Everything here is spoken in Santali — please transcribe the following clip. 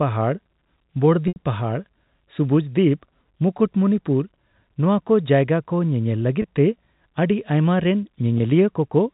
ᱯᱟᱦᱟᱲ, ᱵᱚᱲᱫᱤ ᱯᱟᱦᱟᱲ, ᱥᱩᱵᱩᱡᱫᱤᱯ, ᱢᱩᱠᱩᱴᱢᱚᱱᱤᱯᱩᱨ, ᱱᱚᱣᱟ ᱠᱚ ᱡᱟᱭᱜᱟ ᱠᱚ ᱧᱮᱧᱮᱞ ᱞᱟᱹᱜᱤᱫᱛᱮ ᱟᱹᱰᱤ ᱟᱭᱢᱟ ᱨᱮᱱ ᱧᱮᱧᱮᱞᱤᱭᱟᱹ ᱠᱚᱠᱚ